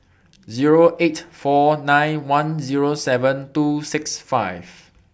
Zero eight four nine one Zero seven two six five